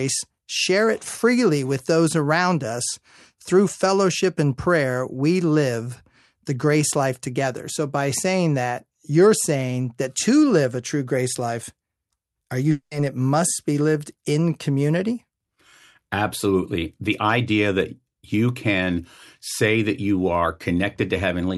grace, share it freely with those around us through fellowship and prayer, we live the grace life together. So by saying that, you're saying that to live a true grace life, are you saying it must be lived in community? Absolutely. The idea that you can say that you are connected to Heavenly